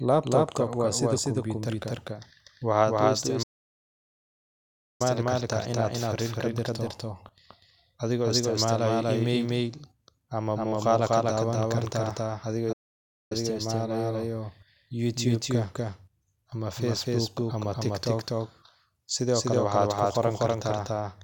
Laptop ka waa sidi combiitar ka ,waxaad u isticmaali kartaa inaad fariin ka dirto ,adigoo isticmalaayo e-mail ama muuqaal aa ka daawan kartaa adigoo isticmalaayo youtube ka ama facebook ama tiktok ,sidoo kale waxaad ku qoran kartaa